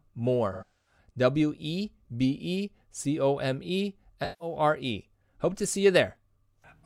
more. W E B E C O M E M R E. Hope to see you there.